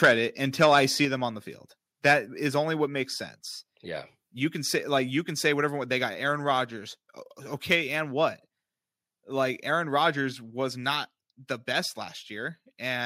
credit until I see them on the field. That is only what makes sense. Yeah. You can say like you can say whatever they got Aaron Rodgers. Okay, and what? Like Aaron Rodgers was not the best last year and